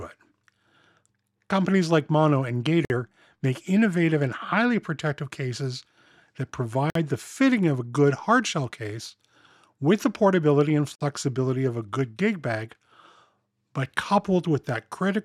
it. Companies like Mono and Gator make innovative and highly protective cases that provide the fitting of a good hard shell case with the portability and flexibility of a good gig bag, but coupled with that critical